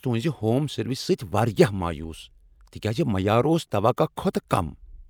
تہنٛز home service سۭتۍ واریاہ مایوس تکیاز معیار اوس توقع کھۄتہٕ کم۔